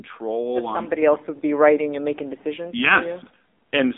control that somebody on, else would be writing and making decisions yes and so